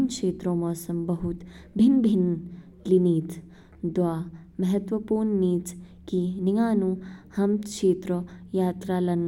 क्षेत्रों मौसम बहुत भिन्न भिन्न ली निच, दवा महत्वपूर्ण निच कि निंगानु हाम क्षेत्रों यात्रा लान्नौ